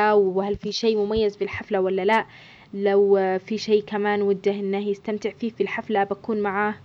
وهل فيه شيء مميز في الحفلة؟ ولا لأ؟ لو فيه شيء كمان، وده إنه يستمتع فيه في الحفلة بكون معاه